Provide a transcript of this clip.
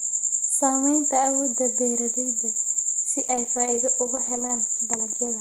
Saamaynta awoodda beeralayda si ay faa'iido uga helaan dalagyada.